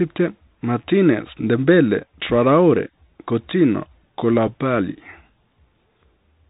Martinez, Dembele, Traore, Coutinho, Koulibaly